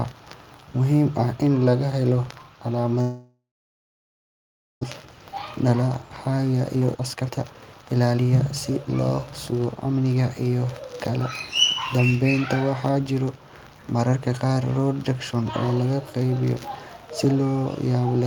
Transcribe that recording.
muhiim ah in laga helo calaamado nalal hagaya iyo askar ilaaliya si loo sugo amniga iyo kala dambeynta. Waxaa jira mararka qaar road junction loo qaabeeyo si la yaab